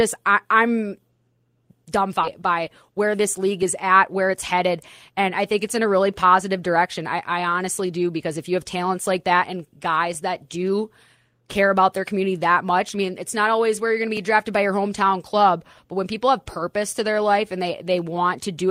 just I, am dumbfounded by where this league is at, where it's headed, and I think it's in a really positive direction. I, I honestly do because if you have talents like that and guys that do care about their community that much. I mean, it's not always where you're going to be drafted by your hometown club, but when people have purpose to their life and they they want to do